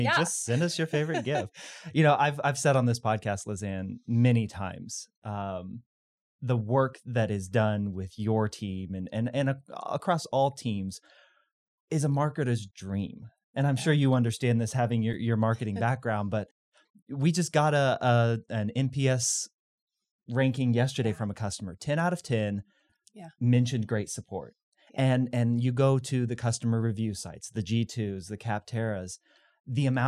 yeah. just send us your favorite gift. You know, I've I've said on this podcast, LizAnn, many times, um, the work that is done with your team and and and a, across all teams is a marketer's dream. And I'm yeah. sure you understand this having your your marketing background, but we just got a, a an NPS ranking yesterday from a customer. 10 out of 10 yeah. mentioned great support. Yeah. And and you go to the customer review sites, the G2s, the Capterras, the amount